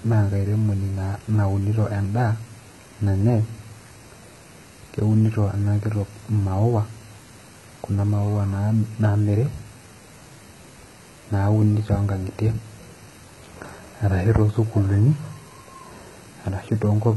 mee enkairemoni naa naunito endaa nanyae keunito ena kitok imaua kuna maua nami namiri nauni tonkang'itie arashu tosukuluni arashu